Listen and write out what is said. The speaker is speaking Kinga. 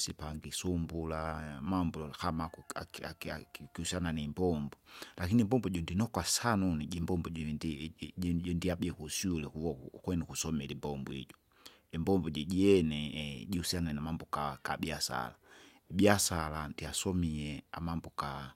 pangisumbulaya mambo lola kama hako aki- aki- akikwisana nimbombo. Lakini imbombo jundinukwa sana une jimbombo jivindi iji- ijini jidyabie kusyule kuvoko ukwene ukusomela imbombo ijo. Imbombo jijiene jusiana namabo ga- gabiasara, ibiasara ndiasomie amambo ga-